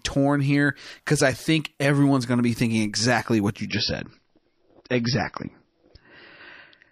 torn here because I think everyone's going to be thinking exactly what you just said. Exactly.